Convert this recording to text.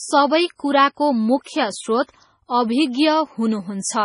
सबै कुराको मुख्य स्रोत अभिज्ञः हुनुहुन्छ।